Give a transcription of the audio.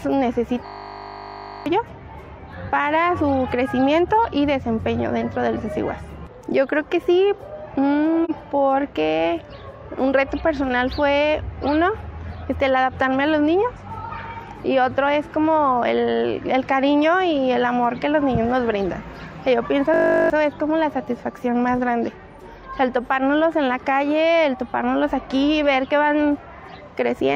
necesitan apoyo para su crecimiento y desempeño dentro del CECIWAS. Yo creo que sí, mm, porque un reto personal fue uno, este, el adaptarme a los niños, y otro es como el cariño y el amor que los niños nos brindan. Yo pienso eso es como la satisfacción más grande. Al sea, topárnoslos en la calle, el topárnoslos aquí, ver que van creciendo,